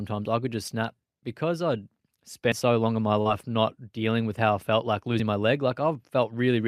sometimes I could just snap because I'd spent so long of my life not dealing with how I felt, like losing my leg. Like I felt really